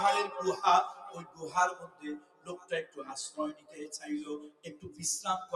পাহাড়ের গুহা ওই গুহার মধ্যে লোকটা একটু আশ্রয় নিতে চাইল একটু বিশ্রাম